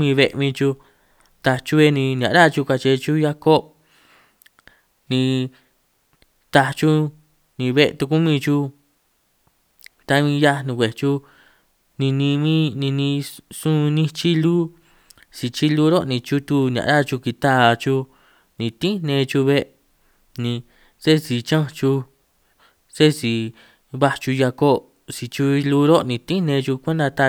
be' chuj taaj ni nihia' ra chuj kache chuj hiako', ni taaj chuj ni be' tukumin chuj ta bin 'hiaj nungwej chuj, ninin bin ninin sun 'ninj chilu si chilu ro' ni chutu nihia' ra chuj kita'a chuj, ni tínj nne chuj be' ni sé si chi'ñanj chuj sé si baj chuj hiako' si chuu chilu ro' ni tínj nne chuj ro' kwenta taaj